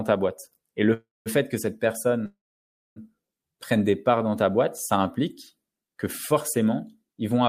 ta boîte. Et le fait que cette personne prenne des parts dans ta boîte, ça implique que forcément, ils vont